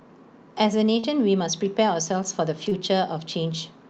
as A nation we must prepare ourselves for the future of change